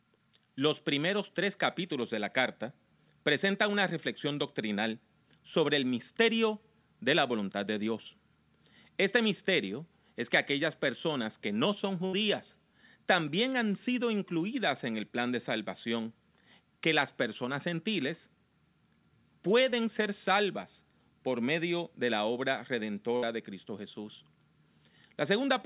Los primeros tres capítulos de la carta presentan una reflexión doctrinal sobre el misterio de la voluntad de Dios. Este misterio es que aquellas personas que no son judías también han sido incluidas en el plan de salvación, que las personas gentiles pueden ser salvas por medio de la obra redentora de Cristo Jesús. La segunda